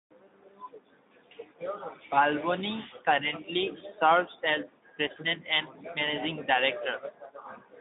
Balboni currently serves as President and Managing Director.